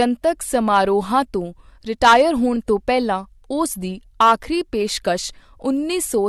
ਜਨਤਕ ਸਮਾਰੋਹਾਂ ਤੋਂ ਰਿਟਾਇਰ ਹੋਣ ਤੋਂ ਪਹਿਲਾਂ ਉਸ ਦੀ ਆਖਰੀ ਪੇਸ਼ਕਸ਼ ਉੱਨੀ ਸੌ